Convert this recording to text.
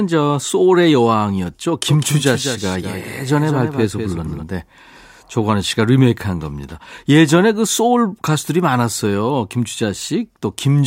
저 소울의 여왕이었죠. 김추자 씨가 예전에 발표해서 불렀는데 조관우 씨가 리메이크한 겁니다. 예전에 그 소울 가수들이 많았어요. 김추자 씨, 또 김정미